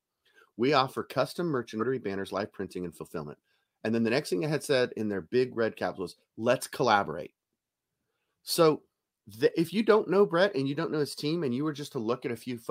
we offer custom merchandising embroidery banners live printing and fulfillment and then the next thing it had said in their big red caps was let's collaborate so the, if you don't know brett and you don't know his team and you were just to look at a few